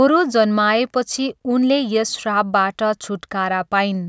छोरो जन्माएपछि उनले यस श्रापबाट छुटकारा पाइन्।